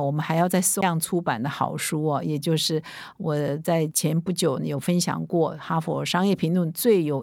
我们还要再送量出版的好书哦，也就是我在前不久有分享过《哈佛商业评论》最有